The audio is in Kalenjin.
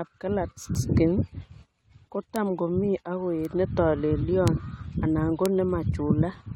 Klatskin kotam komi ak koet netolelion anan ko nemachulat.